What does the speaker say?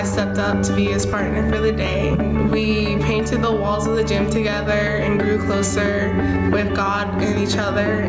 stepped up to be his partner for the day. We painted the walls of the gym together and grew closer with God and each other